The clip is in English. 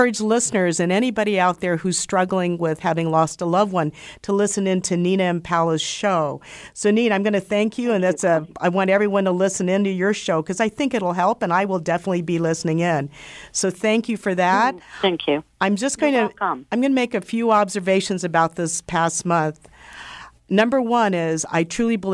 listeners and anybody out there who's struggling with having lost a loved one to listen in to Nina Impala's show. So, Nina, I'm going to thank you, and that's a, I want everyone to listen into your show because I think it'll help, and I will definitely be listening in. So, thank you for that. Thank you. I'm just going to I'm going to make a few observations about this past month. Number one is I truly